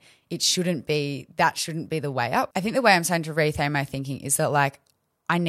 it shouldn't be that shouldn't be the way up. I think the way I'm starting to reframe my thinking is that like I need